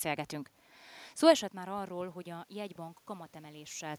beszélgetünk. Szó esett már arról, hogy a jegybank kamatemeléssel